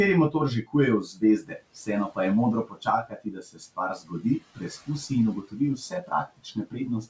motor že kujejo v zvezde, vseeno pa je modro počakati, da se stvar zgodi, preskusi in ugotovi vse praktične prednosti